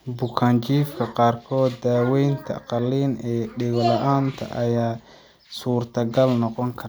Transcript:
Bukaanjiifka qaarkood, daawaynta qalliin ee dhego la'aanta ayaa suurtagal noqon